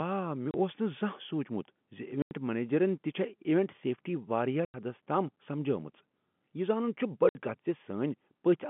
واہ، مےٚ اوس نہٕ زانہہ سونچمت ز ایونٹ منیجرن تہ چھےٚ ایونٹ سیفٹی واریاہ حدس تام سمبھاجمٕژ۔ یہ زانن چھ بٔڈ کتھ ز سٲنۍ پٔژھۍ